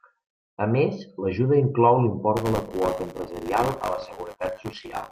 A més l'ajuda inclou l'import de la quota empresarial a la Seguretat Social.